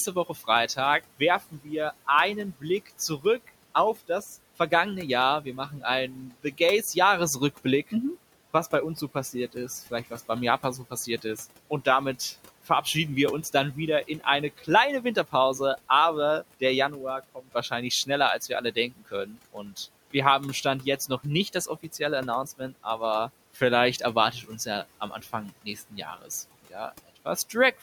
Woche Freitag werfen wir einen Blick zurück auf das vergangene Jahr. Wir machen einen The Gays Jahresrückblick, mhm. was bei uns so passiert ist, vielleicht was beim Japan so passiert ist und damit verabschieden wir uns dann wieder in eine kleine Winterpause, aber der Januar kommt wahrscheinlich schneller, als wir alle denken können und wir haben Stand jetzt noch nicht das offizielle Announcement, aber vielleicht erwartet uns ja am Anfang nächsten Jahres wieder etwas Drag